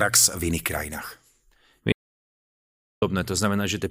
prax v iných krajinách? V obdobné. To znamená, že tie